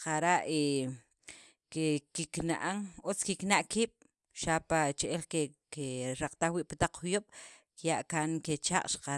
xaqara' kikna'an, wa otz ke'ilek xaqara' kikna'an, otz kikna' kiib' xapa' che'el keraqtaj wii' pi taq juyob', kiya' kaan kechaaq' xaqara'